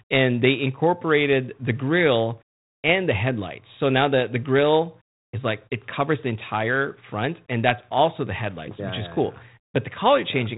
and they incorporated the grill and the headlights. So now the the grill is like it covers the entire front, and that's also the headlights, yeah, which is yeah, cool. Yeah. But the color changing